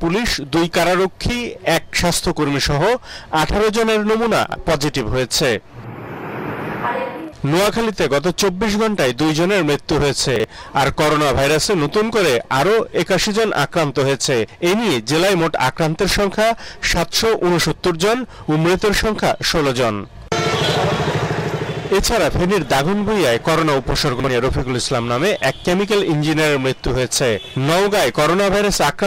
police দুই কারারক্ষী এক স্বাস্থ্যকর্মী সহ আঠারো জনের নমুনা পজিটিভ হয়েছে নোয়াখালীতে গত চব্বিশ ঘন্টায় দুইজনের মৃত্যু হয়েছে আর করোনা ভাইরাসে নতুন করে আরও একাশি জন আক্রান্ত হয়েছে এ নিয়ে জেলায় মোট আক্রান্তের সংখ্যা সাতশো জন ও মৃতের সংখ্যা ষোলো জন এছাড়া ফেনীর দাগনভূঞায় করোনা উপসর্গ নিয়ে রফিকুল ইসলাম নামে এক কেমিক্যাল ইঞ্জিনিয়ারের মৃত্যু হয়েছে নওগাঁয় করোনা ভাইরাস আক্রান্ত